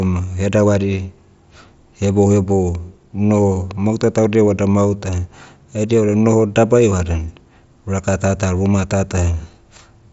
ma hedavari, hebouhebou, noho. Mauta taudia vada mauta. Haidia vada noho dabai vaden, raka tata ruma tata,